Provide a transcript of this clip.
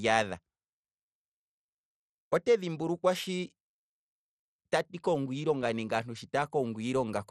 lyaadha, otedhi mbulukwa shi tandi kongo iilonga, nenge aantu shi taa kongo iilonga